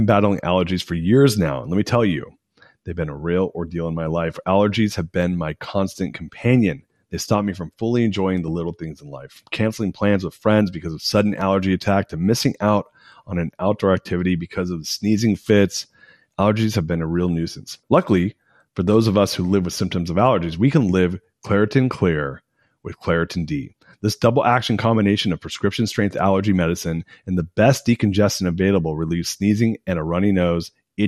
been battling allergies for years now, and let me tell you, they've been a real ordeal in my life. Allergies have been my constant companion. They stop me from fully enjoying the little things in life, canceling plans with friends because of sudden allergy attack to missing out on an outdoor activity because of sneezing fits allergies have been a real nuisance. Luckily, for those of us who live with symptoms of allergies, we can live Claritin Clear with Claritin D. This double action combination of prescription strength allergy medicine and the best decongestant available relieves sneezing and a runny nose,